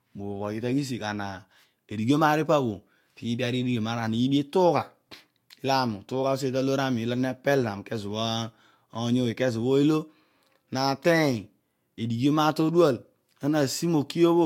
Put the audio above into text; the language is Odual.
mo bhobb ọghi ta sighisigh nd a ediomaar pa bho piibi aridiomaar nd ari- libi, ituugha ilo am, utdugha user to loor ami ilo nepel zam, leezo bho oony oby laczobho ooy olo nateny edionicar to odual anuna asi moki obho